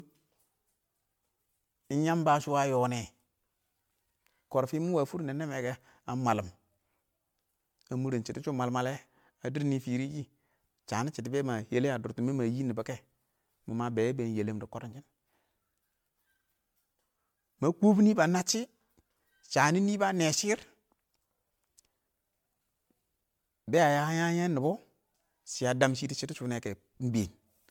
iɪng shʊ a yonɛ kɪɪnrf mɪn wa for nɛn nɛ mɪ a mwallim a mʊr shɪdɔ sho mwal mwala wɛ binɛ nɪ fɪrɪ kɪ shanɪ shɪdɔ be ma yɛle a dʊr tɪmmɪ be ma yɪ nɪbs kɛ ma be wɛ ben yɛlem dɪ kʊdɔm shɪn ma kɪɪnbu ba nabbʊ shɪ shanɪ nɪ ba nɛ shɪr be ya yaam yɛ nɪbs be a dem nɪbs dɪ shɪdɔ shʊnɛ kɛ iɪngbeen